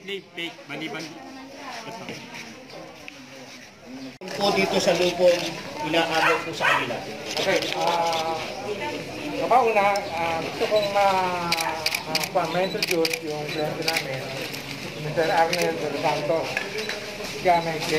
lay fake, maliban po dito sa lupong inaagaw po sa kanila. Okay. Uh, ah, kapauna, uh, ah, gusto kong ma-introduce ah, uh, uh, yung kliyente namin, Mr. Arnel Del Santos. Siya may claim